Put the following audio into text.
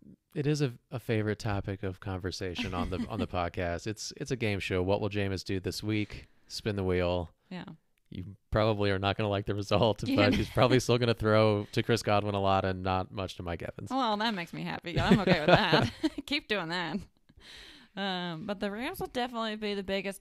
It is a, a favorite topic of conversation on the on the podcast. It's it's a game show. What will Jameis do this week? Spin the wheel. Yeah. You probably are not going to like the result, but he's probably still going to throw to Chris Godwin a lot and not much to Mike Evans. Well, that makes me happy. I'm okay with that. Keep doing that. Um, but the Rams will definitely be the biggest